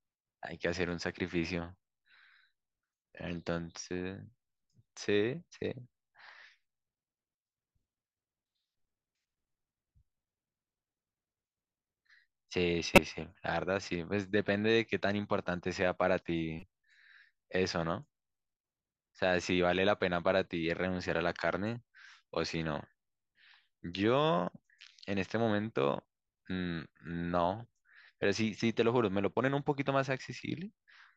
hay que hacer un sacrificio. Entonces, sí, sí, sí, sí, sí. La verdad, sí. Pues depende de qué tan importante sea para ti eso, ¿no? O sea, si vale la pena para ti renunciar a la carne o si no. Yo, en este momento, mm, no. Pero sí, sí, te lo juro, me lo ponen un poquito más accesible,